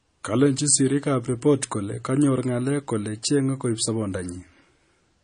Kalenchi sirik ap ripot kole konyor ngalek kole chenge koip sopondo nyi